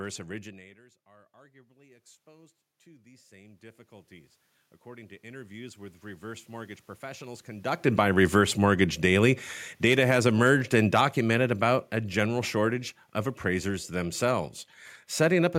originators are arguably exposed to these same difficulties. According to interviews with reverse mortgage professionals conducted by Reverse Mortgage Daily, data has emerged and documented about a general shortage of appraisers themselves. Setting up a